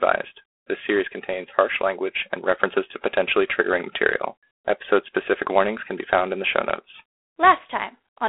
advised this series contains harsh language and references to potentially triggering material. Episode specific warnings can be found in the show notes. Last time on